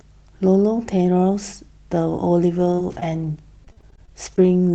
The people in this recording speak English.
Lorong Tawas the Oval and Springleaf